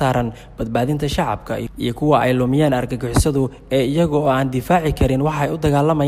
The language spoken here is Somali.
saaran badbaadinta shacabka iyo kuwa ay lumiyeen argagixisadu ee iyaga oo aan difaaci karin waxay u dagaalamayaan